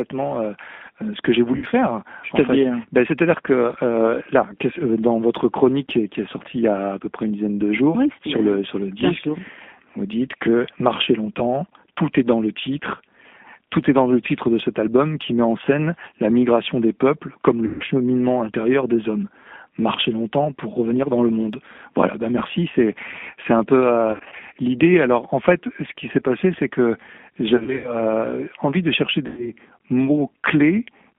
parfaitement euh, ce que j'ai voulu faire. C'est-à-dire bah, C'est-à-dire que là, dans votre chronique qui est sortie il y a à peu près une dizaine de jours sur, le, sur le disque, vous dites que marcher longtemps, tout est dans le titre, tout est dans le titre de cet album qui met en scène la migration des peuples comme le cheminement intérieur des hommes. Marcher longtemps pour revenir dans le monde. Voilà, bah merci, c'est c'est un peu euh, l'idée. Alors en fait, ce qui s'est passé, c'est que j'avais euh, envie de chercher des mots clés